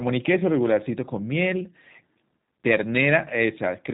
y queso regularcito con miel, ternera, eh, o sea,